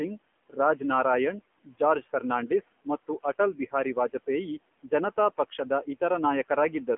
ಸಿಂಗ್, ರಾಜ್ ನಾರಾಯಣ್, ಜಾರ್ಜ್ ಫರ್ನಾಂಡಿಸ್ ಮತ್ತು ಅಟಲ್ ಬಿಹಾರಿ ವಾಜಪೇಯಿ ಜನತಾ ಪಕ್ಷದ ಇತರ ನಾಯಕರಾಗಿದ್ದರು.